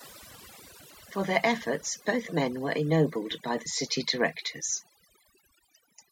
For their efforts, both men were ennobled by the city directors.